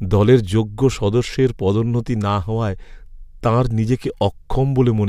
দলের যোগ্য সদস্যের পদোন্নতি না হওয়ায় তাঁর নিজেকে অক্ষম বলে মনে